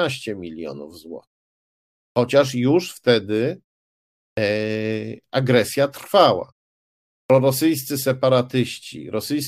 milionów złotych. Chociaż już wtedy e, agresja trwała prorosyjscy separatyści, rosyjskie